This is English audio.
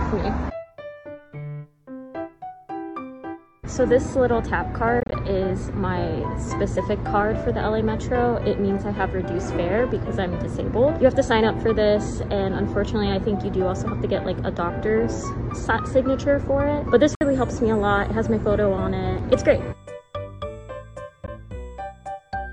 with me. So this little tap card is my specific card for the LA Metro. It means I have reduced fare because I'm disabled. You have to sign up for this and unfortunately I think you do also have to get like a doctor's signature for it. But this really helps me a lot. It has my photo on it. It's great.